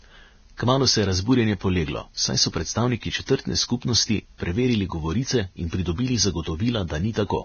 Kmalu se je razburjenje poleglo, saj so predstavniki četrtne skupnosti preverili govorice in pridobili zagotovila, da ni tako.